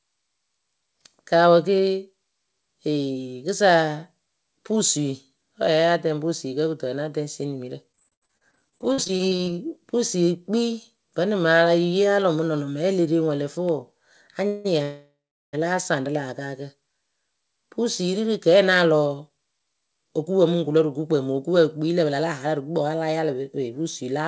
kawǝ ke kɨsa pusui kǝ wǝ ya ya tɛŋ pusui kǝ kɨto wǝ na tɛŋ ŋ sieni nimirǝ pusui kpii vǝnɨŋ ma la yaalɨ ŋwɨ mɨ nɔnɔmɛye ele re ŋwɨ ǝ lǝ fɨ wɔɔ anyɩŋ ya la saŋɖǝ láa akaakǝ. pusui ri rɨ kɛɛ náa lɔ okupǝ mɨŋ kulǝ rɨ gukpǝ mɨŋ okupǝ pɨ kpii lǝ pɨ la láa ha rɨ gukpǝ wala yaalɨ pusui láa